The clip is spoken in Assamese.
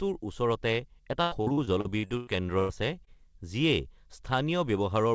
ওচৰতে এটা সৰু জলবিদ্যুৎ কেন্দ্ৰ আছে, যিয়ে স্থানীয় ব্যৱহাৰৰ